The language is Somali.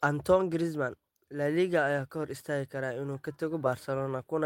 Antoine Griezmann: La Liga ayaa ka hor istaagi kara in uu ka tago Barcelona kuna